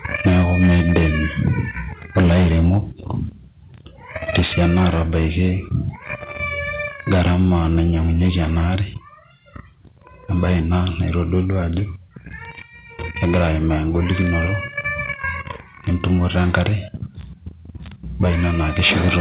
neeku miidim kulo airemok tesiana aatabaiki garama nainyiang'unyieki ena are embaye ina naitodolu ajo kegira aimaa engolikinoto entumoto enkare embaye ina naa keshukito